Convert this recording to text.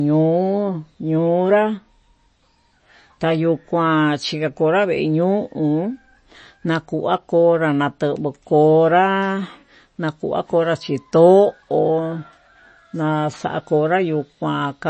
chiño'o ñonra tayo'o kuan tañonrá chiño'o, ñoon ñakunra konra ñakonrá nduguo konrá nako nakonra chito'o n'a xakonra yuu kuan ka'a